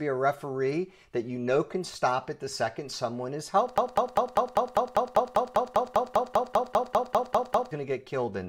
be a referee that you know can stop it the second someone is helpless. going to get killed in